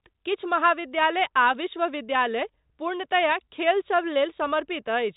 किछु महाविद्यालय आ विश्वविद्यालय, पूर्णतया, खेल सब लेल समर्पित अछि।